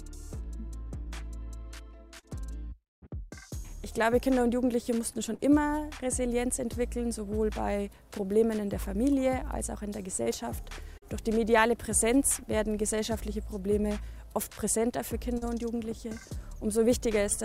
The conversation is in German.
Ich glaube, Kinder und Jugendliche mussten schon immer Resilienz entwickeln, sowohl bei Problemen in der Familie als auch in der Gesellschaft. Durch die mediale Präsenz werden gesellschaftliche Probleme oft präsenter für Kinder und Jugendliche Umso wichtiger ist,